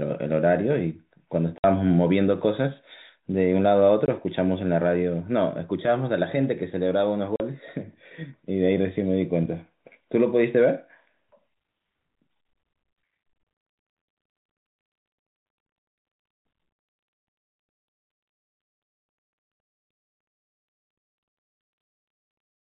el- el horario y cuando estábamos moviendo cosas de un lado a otro escuchamos en la radio, no, escuchábamos a la gente que celebraba unos goles y de ahí recién me di cuenta. ¿Tú lo pudiste ver?